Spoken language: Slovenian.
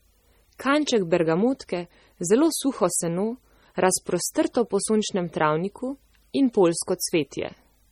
Kanček bergamotke, zelo suho seno, razprostrto po sončnem travniku, in poljsko cvetje.